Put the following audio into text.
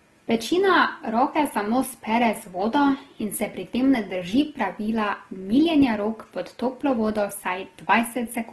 Večina roke samo spere z vodo in se pri tem ne drži pravila miljenja rok pod toplo vodo vsaj dvajset